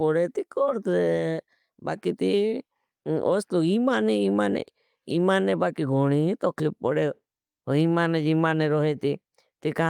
पड़े। ती करते हैं, बाकि ती असले इमाने, इमाने, बाकि गोने नहीं तोखलि